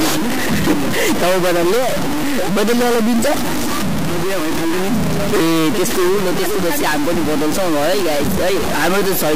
तब बदलले यसलाई दिन्छ ए त्यस्तो हो ल त्यस्तो भएपछि हामी पनि बदल्छौँ है गाइज है हाम्रो त छैन